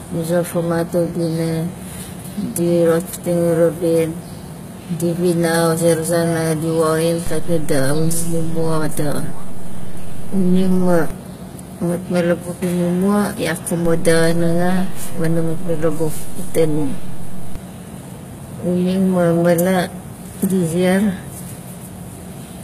Di zofamat a ubina, di rotfating a uravin, di vinau a zera zan nanga di woxin kait na daxa xuning mumua xa daxa xuning ma, matmalabuk imumua yak ka mo daxa nanga wana matmalabuk itaning xuning ma, mala di ziar